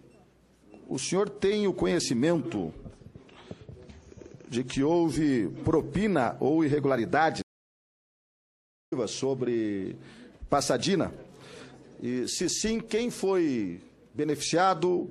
o senhor tem o conhecimento de que houve propina ou irregularidades sobre Passadina? E, se sim, quem foi beneficiado,